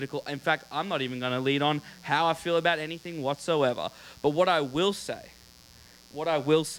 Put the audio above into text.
political. In fact, I'm not even going to lead on how I feel about anything whatsoever. But what I will say, what I will say,